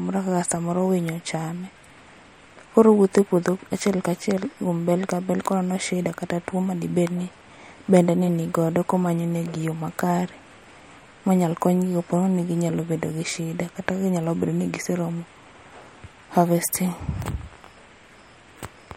amora ma samoro winy ochame. Koro owuotho e puodho achiel ka achiel kuom bel ka bel ko onono shida kata tuo ma dibedni bende ni nigodo komanyonegi yoo makare minyal konygi go ponono ni ginyalo bedo gi shida kata ginyalo bedo ni giseromo harvesting